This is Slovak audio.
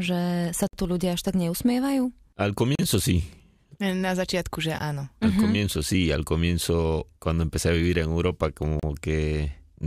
že sa tu ľudia až tak neusmievajú? Al comienzo sí. Na začiatku, že áno. Al mhm. comienzo sí, al comienzo cuando empecé a vivir en Europa como que